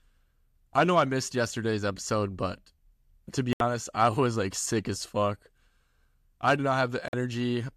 I know I missed yesterday's episode, but to be honest, I was like sick as fuck. I did not have the energy